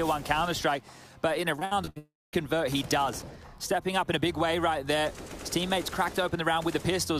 1 Counter-Strike, but in a round where convert, he does. Stepping up in a big way right there teammates cracked open the round with the pistols.